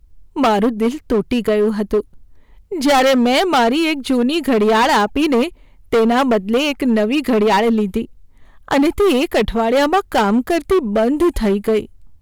મારું દિલ તૂટી ગયું હતું જ્યારે મેં મારી એક જૂની ઘડિયાળ આપીને તેના બદલે એક નવી ઘડિયાળ લીધી અને તે એક અઠવાડિયામાં કામ કરતી બંધ થઈ ગઈ.